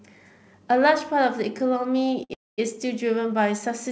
a large part of the economy is still driven by